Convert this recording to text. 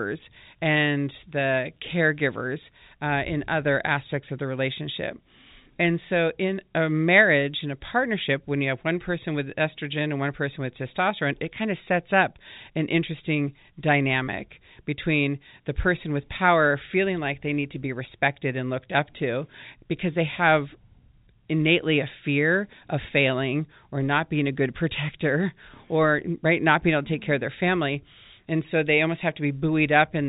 and the caregivers uh, in other aspects of the relationship. And so, in a marriage, in a partnership, when you have one person with estrogen and one person with testosterone, it kind of sets up an interesting dynamic between the person with power feeling like they need to be respected and looked up to because they have innately a fear of failing or not being a good protector or right not being able to take care of their family and so they almost have to be buoyed up in